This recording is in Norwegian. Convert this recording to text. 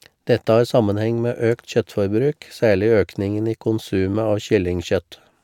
Dette har sammenheng med økt kjøttforbruk, særlig økningen i konsumet av kyllingkjøtt.